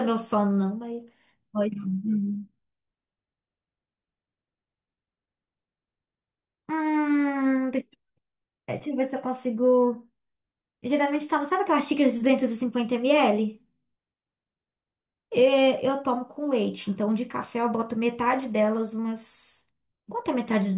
meu sono, não, mas. Pode. Uhum. Hum, deixa deixa eu ver se eu consigo. Eu Geralmente tomo, sabe aquelas xícaras de 250 ml? É, Eu tomo com leite, então de café eu boto metade delas, umas. Quanto é metade de